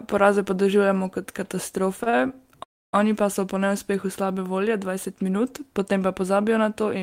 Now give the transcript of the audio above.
poraze pa doživljamo kot katastrofe, oni pa so po neuspehu slabe volje dvajset minut, potem pa pozabijo na to